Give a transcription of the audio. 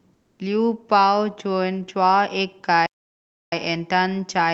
Lui Pao Chuen Chua Ek Kay and Tan Chay